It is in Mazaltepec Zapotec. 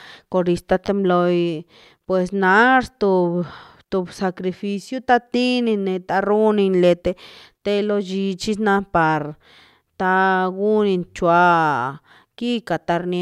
korista tembloi pues naxto tob sacrificio ta tini neda taroni lete te lo llichis nab par ta gunin c̱hua kika tarnin